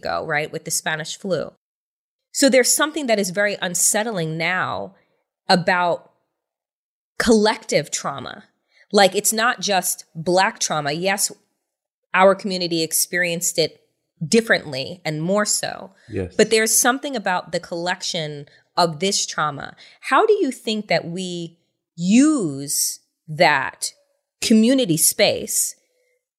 ago right with the spanish flu so there's something that is very unsettling now about collective trauma like it's not just black trauma yes our community experienced it differently and more so yes. but there's something about the collection of this trauma. How do you think that we use that community space